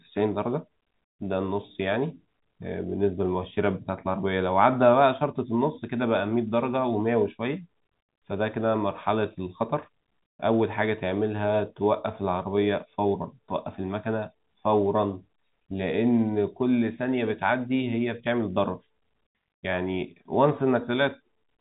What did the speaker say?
90 درجة ده النص يعني آه، بالنسبة للمؤشرات بتاعة العربية لو عدى بقى شرطة النص كده بقى 100 درجة و100 وشوية فده كده مرحلة الخطر أول حاجة تعملها توقف العربية فورا توقف المكنة فورا لأن كل ثانية بتعدي هي بتعمل ضرر يعني وانس إنك طلعت